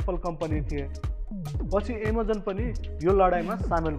Apple company थिए पछि Amazon पनि यो लडाइँमा सामेल